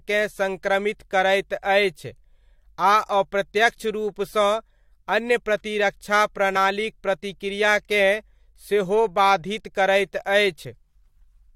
सङ्क्रमित करैत अछि, आ अप्रत्यक्ष रूपसँ अन्य प्रतिरक्षा प्रणालीक प्रतिक्रियाकेँ सेहो बाधित करैत अछि।